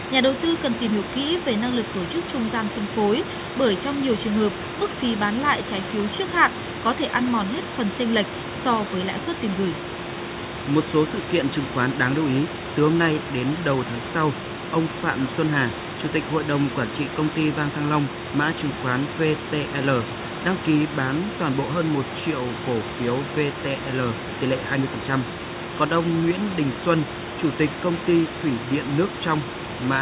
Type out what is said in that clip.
nhà đầu tư cần tìm hiểu kỹ về năng lực tổ chức trung gian phân phối bởi trong nhiều trường hợp mức phí bán lại trái phiếu trước hạn có có thể ăn mòn hết phần chênh lệch so với lãi suất tiền gửi. Một số sự kiện chứng khoán đáng lưu ý, từ hôm nay đến đầu tháng sau, ông Phạm Xuân Hà, Chủ tịch Hội đồng Quản trị Công ty Vang Thăng Long, mã chứng khoán VTL, đăng ký bán toàn bộ hơn 1 triệu cổ phiếu VTL, tỷ lệ 20%. Còn ông Nguyễn Đình Xuân, Chủ tịch Công ty Thủy Điện Nước Trong, mã